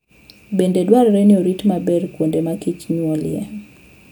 Bende dwarore ni orit maber kuonde ma kich nyuolie.